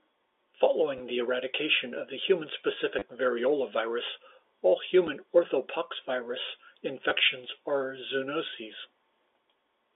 Following the eradication of the human-specific variola virus, all human Orthopoxvirus infections are zoonoses.